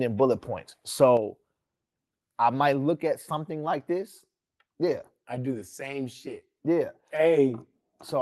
in bullet points. So I might look at something like this. Yeah. I do the same shit. Yeah. Hey. So